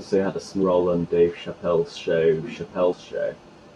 also had a small role on Dave Chappelle's show "Chappelle's Show".